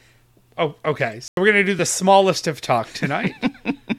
Oh, okay. So we're gonna do the smallest of talk tonight.